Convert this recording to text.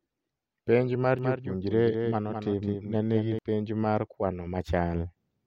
Penj mar japuonjre manotim nenigi penj mar kwano machal